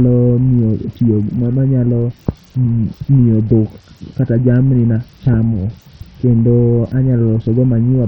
miyo tiyo manyalo miyo dhok kata jamni ma chamo. Kendo anyalosogo manyiwa